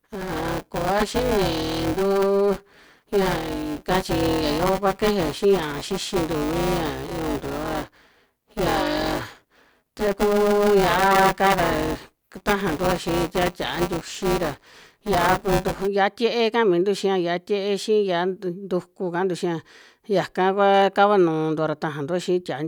A koa xinintuu ñaka chi ya yoo kua keje xii ñaa xixintu mi ña ñu'untu yoo ra, yaa taku xia'ala ra katajantua xii tia tia'a ntiuxi ra yia'a ku ntuj yia'a tiee kaa mintu xia yia'a tiee xi yia'a ntu- ntuku kaantu xi'a, yaka kua kava nuu ntua ra tajantua xii tia'a